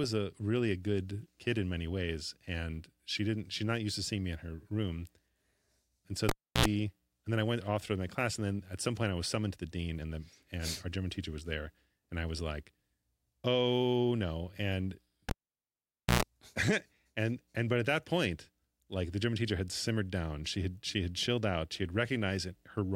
was a really a good kid in many ways, and she didn't she's not used to seeing me in her room, and so we and then I went off through my class, and then at some point I was summoned to the dean, and the and our German teacher was there, and I was like, "Oh no!" And and and but at that point, like the German teacher had simmered down. She had she had chilled out. She had recognized her